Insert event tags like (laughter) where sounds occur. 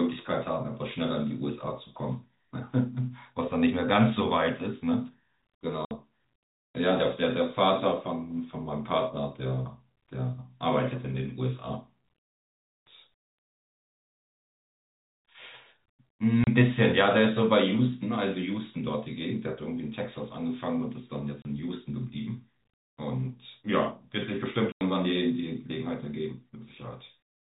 Möglichkeit haben, etwas schneller in die USA zu kommen. (laughs) Was dann nicht mehr ganz so weit ist, ne? Genau. Ja, der, der, der Vater von, von meinem Partner, der, der arbeitet in den USA. Ein bisschen, ja, der ist so bei Houston, also Houston dort die Gegend. Der hat irgendwie in Texas angefangen und ist dann jetzt in Houston geblieben. Und ja, wird sich bestimmt irgendwann die, die Gelegenheit ergeben, mit Sicherheit.